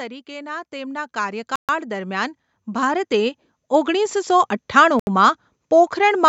તરીકેના તેમના કાર્યકાળ દરમિયાન, ભારતે ઓગણીસસો અઠ્ઠાણુંમાં પોખરણમાં